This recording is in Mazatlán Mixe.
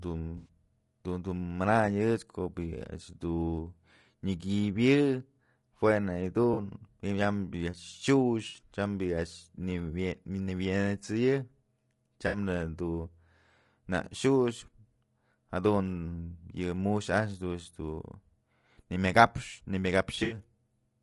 dun manañ ëch ko'o bi'i a'ax dun ñëkybyë jue nak yëdun tyam bi'i a'ax xu'ux tyam bi'i a'ax nyëwi'in et'sëyi tyam nak du nak xu'ux jadun yë mu'ux a'axdun nyëmëkapxy.